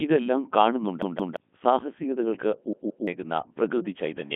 ഇതെല്ലാം കാണുന്നുണ്ടാവും സാഹസികതകൾക്ക് ഊർജ്ജമേകുന്ന പ്രകൃതിചൈതന്യം